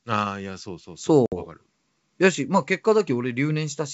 ああいやそうそうそうそうかるやしまあ結果だけ俺留年した